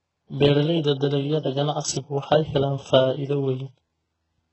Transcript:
Beeralayda dalagyada ganacsigu waxay helaan faa'iido weyn